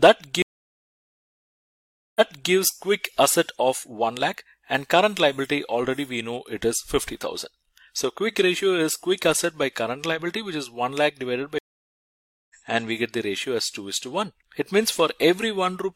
that gives quick asset of 1 lakh and current liability already we know it is 50,000. So quick ratio is quick asset by current liability which is 1 lakh divided and we get the ratio as 2 is to 1. It means for every 1